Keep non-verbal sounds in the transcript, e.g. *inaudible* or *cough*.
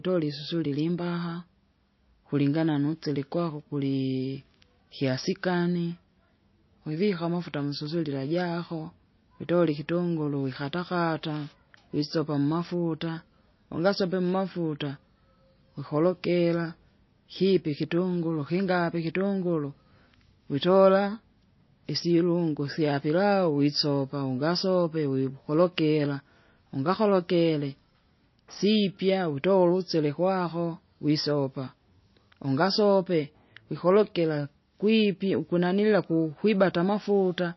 utole isusule limbaha, kulingana nunsile kwako kulii kiasikani, *noise* wivika amafuta mususulila jako, *noise* utole ikutunguru wikata kata wisopa mmafuta, ungasope mmafuta, wikologera, kipye ikitunguru kingapye ikitunguru, witora, isyirungu syapilau wisopa ungaswope wipu kulokira, ungakolokire, siipya utowo ulusele kwako, wisopa, ungasope, wikolokira kwipyu kunalila ku- kwibata amafuta,